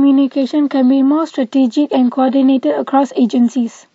communication can be more strategic and coordinated across agencies